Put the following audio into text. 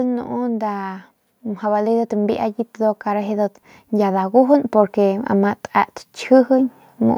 lanu mjau baledat mbiayat nduk rejedat dagujun porque ma tat chjijiñ